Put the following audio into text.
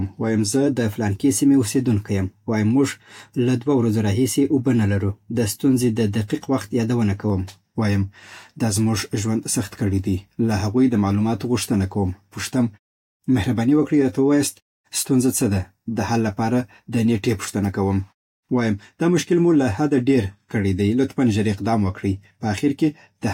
وایم: زه د فلانکي سیمې اوسېدونکی یم. وایم: موږ له دوه ورځو راهیسې اوبه نه لرو. د ستونزې د دقیق وخت یادونه کوم. وایم: دا زموږ ژوند سخت کړی دی. له هغوی د معلوماتو غوښتنه کوم. پوښتم: مهرباني وکړئ، راته ووایاست ستونزه څه ده؟ د حل لپاره د نېټې پوښتنه کوم. وایم: دا مشکل مو له حده ډېر کړیدی، لطفاً ژر اقدام وکړئ. په اخر کې د